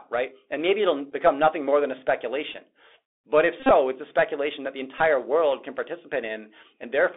right? And maybe it'll become nothing more than a speculation. But if so, it's a speculation that the entire world can participate in, and therefore